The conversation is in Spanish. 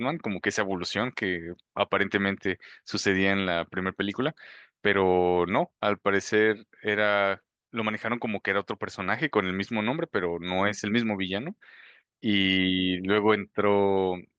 Batman, como que esa evolución que aparentemente sucedía en la primera película, pero no, al parecer era, lo manejaron como que era otro personaje con el mismo nombre, pero no es el mismo villano. Y luego entró